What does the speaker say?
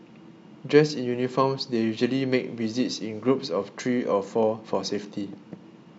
dressed in uniforms they usually make visits in groups of three of four for safety